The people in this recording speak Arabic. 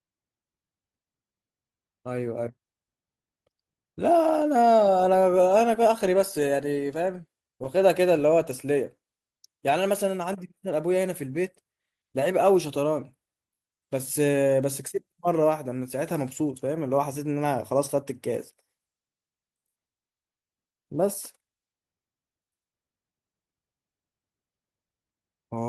ايوه أيوه. لا انا انا انا كده اخري بس يعني فاهم واخدها كده اللي هو تسليه يعني انا مثلا عندي مثلاً ابويا هنا في البيت لعيب قوي شطرنج بس بس كسبت مره واحده من ساعتها مبسوط فاهم اللي هو حسيت ان انا خلاص خدت الكاس بس